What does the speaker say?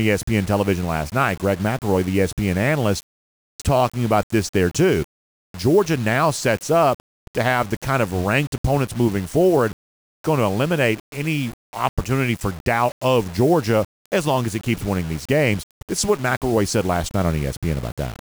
ESPN television last night. Greg McElroy, the ESPN analyst, talking about this there too Georgia now sets up to have the kind of ranked opponents moving forward going to eliminate any opportunity for doubt of Georgia as long as it keeps winning these games. This is what McElroy said last night on ESPN about that.